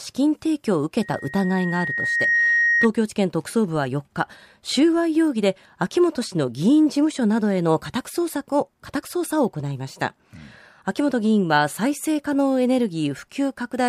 資金提供を受けた疑いがあるとして東京地検特捜部は4日収賄容疑で秋元氏の議員事務所などへの家宅捜索を家宅捜査を行いました。うん秋元議員は再生可能エネルギー普及拡大